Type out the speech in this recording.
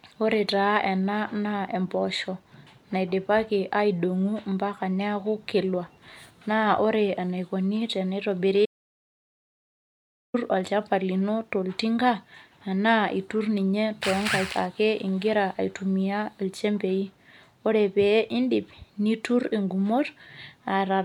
Ore taa ena naa empoosho naidipaki aidong'u mpaka neaku kilwa. Naa ore eneikuni teneitobiri olchamba lino toltinga anaa iturr ninye tonkaik akee igira aitumia ilchembei, ore pee indip niturr ingumot,